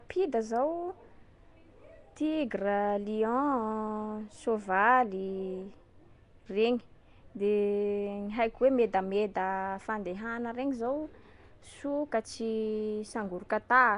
rapide zao: tigre, lion, soavaly, regny. De ny haiko hoe medameda fandehàna regny zao: sokatsy, sangorikatà,